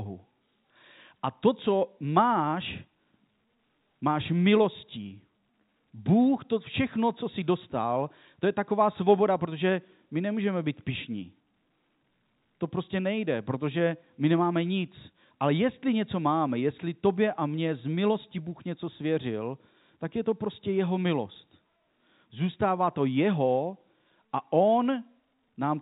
Bohu. A to, co máš, máš milostí. Bůh to všechno, co si dostal, to je taková svoboda, protože my nemůžeme být pišní. To prostě nejde, protože my nemáme nic. Ale jestli něco máme, jestli tobě a mně z milosti Bůh něco svěřil, tak je to prostě jeho milost. Zůstává to jeho a on nám